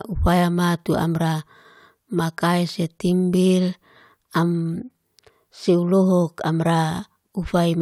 ufayama tu amra makay setimbil. Am sewlohok amra ufay